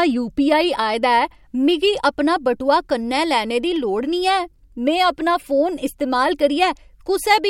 UPI. आए दा ऐ, मिगी अपना बटुआ कन्नै लेने दी लोड़ नेईं ऐ। में अपना फोन इस्तेमाल करियै कुसै